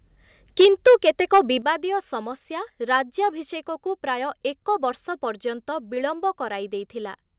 କିନ୍ତୁ କେତେକ ବିବାଦୀୟ ସମସ୍ୟା ରାଜ୍ୟାଭିଷେକକୁ ପ୍ରାୟ ଏକ ବର୍ଷ ପର୍ଯ୍ୟନ୍ତ ବିଳମ୍ବ କରାଇ ଦେଇଥିଲା